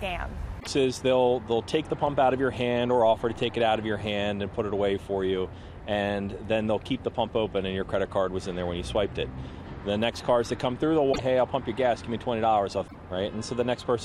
scam. works is they'll they'll take the pump out of your hand or offer to take it out of your hand and put it away for you, and then they'll keep the pump open and your credit card was in there when you swiped it. The next cars that come through, they'll "Hey, I'll pump your gas. Give me twenty dollars. I'll right? And so the next person